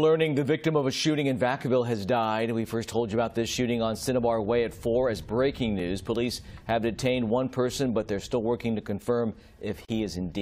learning the victim of a shooting in Vacaville has died. We first told you about this shooting on Cinnabar Way at 4 as breaking news. Police have detained one person, but they're still working to confirm if he is indeed